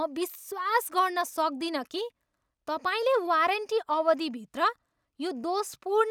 विश्वास गर्न सक्दिनँ कि तपाईँले वारेन्टी अवधिभित्र यो दोषपूर्ण